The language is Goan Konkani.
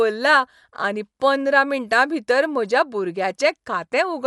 दवरला आनी पंदरा मिण्टां भीतर म्हज्या भुरग्याचें खातें